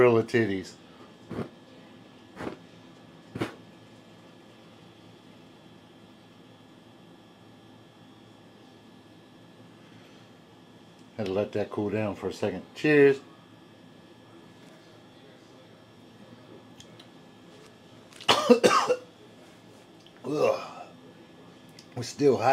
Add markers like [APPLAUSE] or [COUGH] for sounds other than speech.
gorilla titties had to let that cool down for a second cheers [COUGHS] Ugh was still hot.